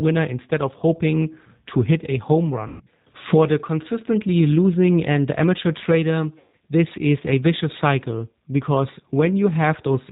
winner instead of hoping to hit a home run. For the consistently losing and the amateur trader, this is a vicious cycle because when you have those